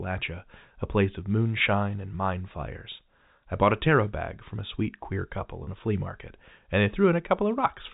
Appalachia, a place of moonshine and mine fires. I bought a tarot bag from a sweet queer couple in a flea market, and they threw in a couple of rocks for